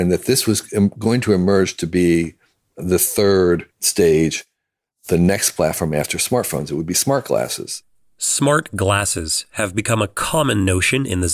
and that this was going to emerge to be the third stage, the next platform after smartphones. It would be smart glasses. Smart glasses have become a common notion in the